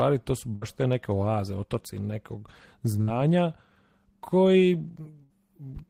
to su baš te neke oaze, otoci nekog znanja koji,